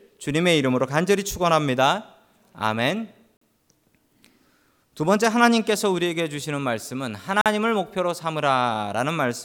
주님의 이름으로 간절히 축원합니다. 아멘. 두 번째 하나님께서 우리에게 주시는 말씀은 하나님을 목표로 삼으라라는